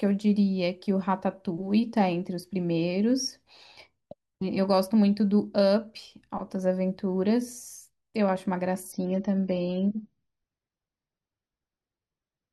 que eu diria que o Ratatouille tá entre os primeiros. Eu gosto muito do Up, Altas Aventuras. Eu acho uma gracinha também.